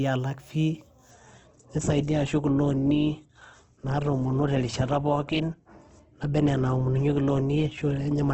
alak fee, nisaidia alak ilooni natoomonuo terishata pookin naba enaa enaomonunyeki looni ashu nyamalitin